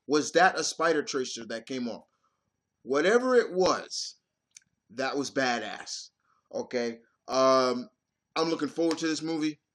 Was that a spider tracer that came off? Whatever it was, that was badass. Okay, um, I'm looking forward to this movie.